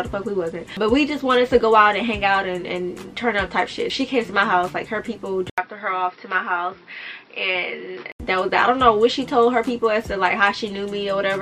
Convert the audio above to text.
the fuck we wasn't. But we just wanted to go out and hang out and and turn up type shit. She came to my house, like her people dropped her off to my house, and that was i don't know what she told her people as to like how she knew me or whatever